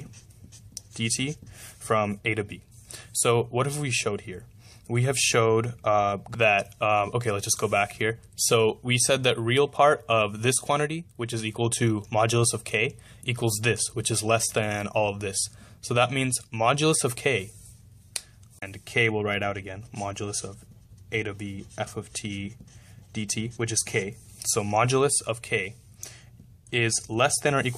dt from a to b so what have we showed here we have showed uh, that, um, okay, let's just go back here. So we said that real part of this quantity, which is equal to modulus of k, equals this, which is less than all of this. So that means modulus of k, and k we'll write out again, modulus of a to b f of t dt, which is k. So modulus of k is less than or equal